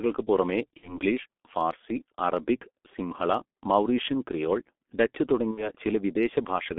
പുറമെ English, Farsi, Arabic, Sinhala, Mauritian Creole, Dutch തുടങ്ങിയ ചില വിദേശഭാഷകളിലും